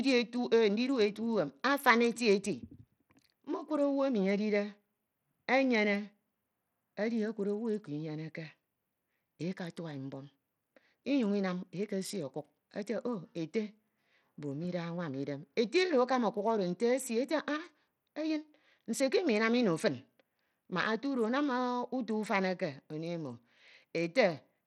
ndidu eti uwem afan eti eti. Mekud owu eme edide enyene edi ekid owu eke inyeneke, e katua e mbom, Inyuñ inam e kase ọkuk ete o ete be mida nwam Idam. Ete akama okuk oro nte esie e ete ah eyin nse ke imo inam ino fin. mbak etudo uto ufan eke ono omo. Ete